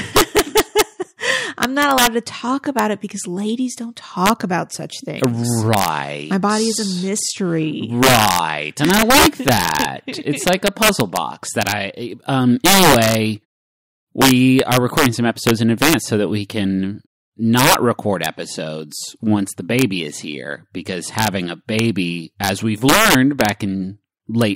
I'm not allowed to talk about it because ladies don't talk about such things. Right. My body is a mystery. Right. And I like that. it's like a puzzle box that I um anyway, we are recording some episodes in advance so that we can not record episodes once the baby is here because having a baby as we've learned back in late